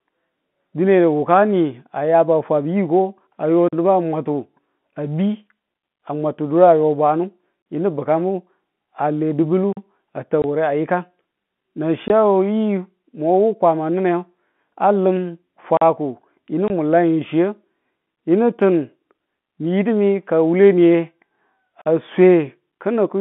dinedu wuka ni a yabu a fwabu yiko, a yo nubu a mwatu a bi. a mwatu duru a yo a bwanu yinu bi̱kamu ale di̱bulu a ta ware a yi̱kang. nanchi a yo yi mo wu kwama a ni̱nne a lim fwaku yinu mu lai chi yene tin, mi̱yidu me ka wule ni a swe ki̱nin